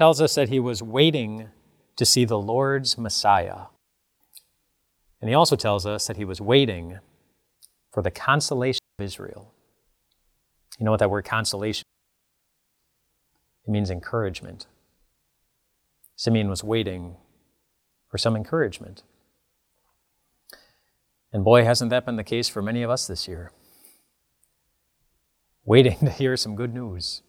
tells us that he was waiting to see the Lord's Messiah. And he also tells us that he was waiting for the consolation Israel. You know what that word consolation It means encouragement. Simeon was waiting for some encouragement. And boy, hasn't that been the case for many of us this year. Waiting to hear some good news,